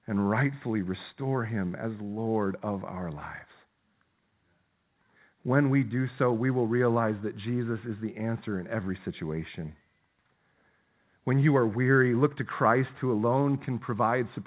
and rightfully restore him as Lord of our lives. When we do so, we will realize that Jesus is the answer in every situation. When you are weary, look to Christ, who alone can provide